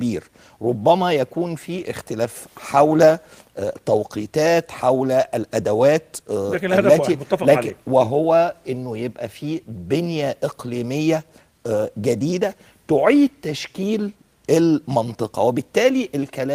ربما يكون في اختلاف حول آه، توقيتات حول الادوات آه، لكن الهدف التي متفق لكن عليه وهو انه يبقى في بنيه اقليميه آه، جديده تعيد تشكيل المنطقة وبالتالي الكلام